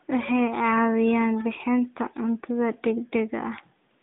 Waxay caawiyaan bixinta cunto degdeg ah.